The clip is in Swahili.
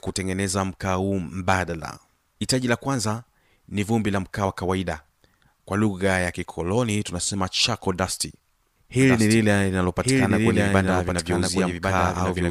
kutengeneza mkaa huu mbadala hitaji la kwanza ni vumbi la mkaa wa kawaida kwa lugha ya kikoloni tunasema chako dasti hili ni lile linalopatikana kwenye vibanda vinavyouzia mkaa au